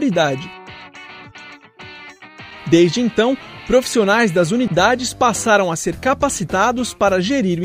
prioridade. Desde então, profissionais das unidades passaram a ser capacitados para gerir o